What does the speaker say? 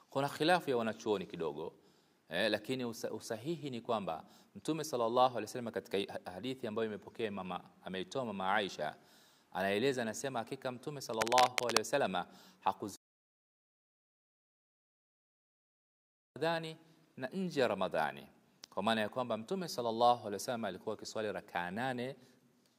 Kuna khilafu ya wanachuoni kidogo eh, lakini usahihi ni kwamba Mtume sallallahu alaihi wasallam katika hadithi ambayo imepokea mama ameitoa mama Aisha anaeleza anasema, hakika Mtume sallallahu alaihi wasallam hakuzadhani na nje ya Ramadhani kwa maana ya kwamba Mtume sallallahu alaihi wasallam alikuwa akiswali rakaa nane